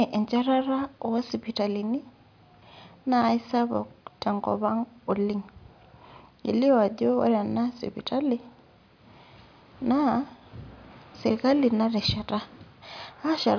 enchetata oo isipitalini te enkop ang' naa ai sapuk oleng'. Elio ajo ore ena sipitali, naa serkali natesheta, ashetaki